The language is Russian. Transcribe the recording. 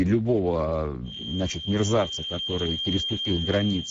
любого, значит, мерзавца, который переступил границы